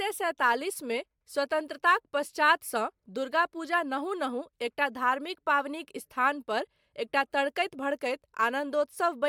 सए सैंतालिस मे स्वतन्त्रताक पश्चातसँ दुर्गा पूजा नहु नहु एकटा धार्मिक पाबनिक स्थान पर एकटा तड़कैत भड़कैत आनन्दोत्सव